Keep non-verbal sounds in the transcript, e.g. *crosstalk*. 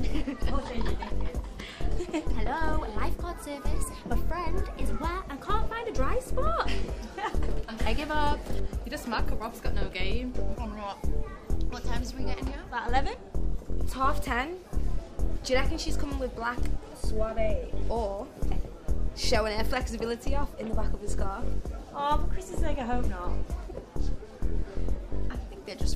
or *laughs* change your name *laughs* Hello, lifeguard service. My friend is wet and can't find a dry spot. *laughs* I give up. You just mark. Rob's got no game. I'm not. What time is we getting here? About 11. It's half 10. Do you reckon she's coming with black suave or showing her flexibility off in the back of his car? Oh, but Chris is like, I hope not. I think they're just